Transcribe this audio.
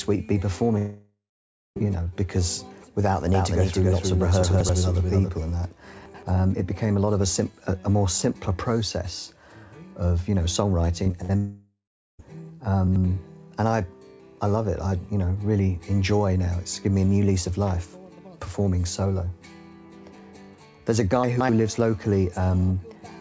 week be performing You know, because without the need to go through lots of rehearsals with other people and that. Um, it became a lot of a, a, more simpler process of you know songwriting and then Um, and I, I love it. I you know really enjoy now. It's given me a new lease of life, performing solo. There's a guy who lives locally. Um,